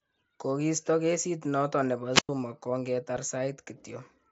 kokiisto kesit not kobo Zuma kongetar sait kityo